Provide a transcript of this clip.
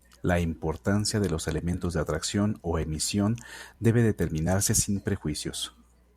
La importancia de los elementos de atracción o emisión debe determinarse sin prejuicios.